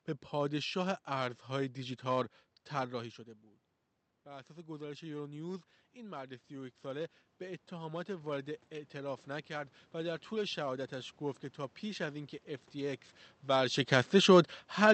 به پادشاه ارزهای دیجیتال طراحی شده بود بر اساس گزارش نیوز این مرد 31 ساله به اتهامات وارد اعتراف نکرد و در طول شهادتش گفت که تا پیش از اینکه FTX ورشکسته شد